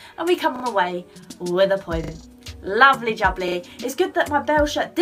and we come away with a point. Lovely jubbly. It's good that my Bale shirt